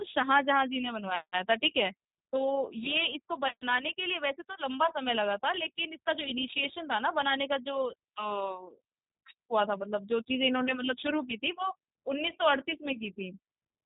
शाहजहां जी ने बनवाया था ठीक है तो ये इसको बनाने के लिए वैसे तो लंबा समय लगा था लेकिन इसका जो इनिशिएशन था ना बनाने का जो अ, हुआ था मतलब जो चीजें इन्होंने मतलब शुरू की थी वो 1938 में की थी